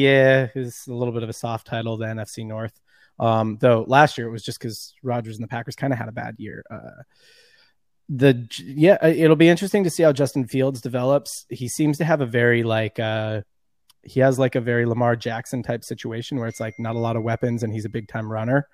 yeah, it's a little bit of a soft title, the NFC North. Um, though last year it was just because Rodgers and the Packers kind of had a bad year. Uh, the yeah, uh, it'll be interesting to see how Justin Fields develops. He seems to have a very like uh he has like a very Lamar Jackson type situation where it's like not a lot of weapons and he's a big time runner.